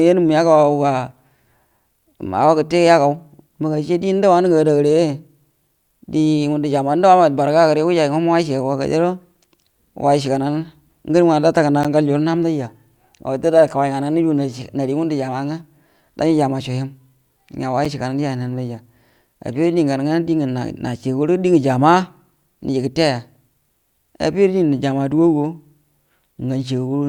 yanəm yagaw ga awa gəte yagawo mba ga yəce dien ngundu wanə ngwə ada gare die ngundə jama’a jəkə wan a bargə gəre wujay hum way cəgau ga gade ro ngərəm nganu datəganau way cəgan jo naban dayya ga hajugu anjal jo way nganu narie ngundə jama’a ngwə dan da’ jama’a co həm ngəa way cəgan nəjay nəhəm dayya affiguəro diengu gangwo ga na cegagu rə na rə jama nəjə gəte ya affi guəro diengu jama ə adu gagu rə na